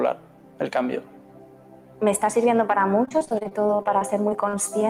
el cambio me está sirviendo para mucho, sobre todo para ser muy consciente.